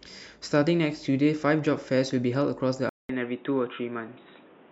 starting next Tuesday five job fairs will be held across the island every two or three months